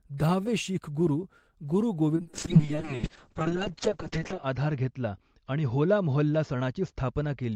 दहावे शीख गुरू गुरु गोविंद सिंग यांनी प्रल्हादच्या कथेचा आधार घेतला आणि होला मोहल्ला सणाची स्थापना केली.